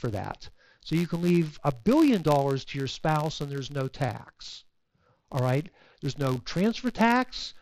for that. So you can leave a billion dollars to your spouse and there's no tax. All right? There's no transfer tax,